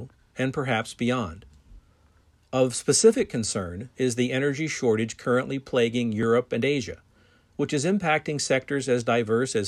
and perhaps beyond. Of specific concern is the energy shortage currently plaguing Europe and Asia, which is impacting sectors as diverse as